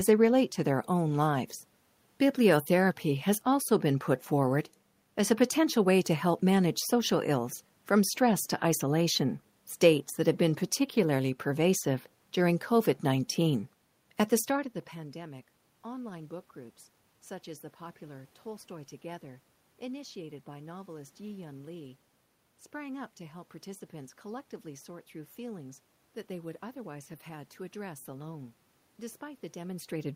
as they relate to their own lives. Bibliotherapy has also been put forward as a potential way to help manage social ills from stress to isolation, states that have been particularly pervasive during COVID 19. At the start of the pandemic, online book groups, such as the popular Tolstoy Together, initiated by novelist Yiyun Li, sprang up to help participants collectively sort through feelings that they would otherwise have had to address alone. Despite the demonstrated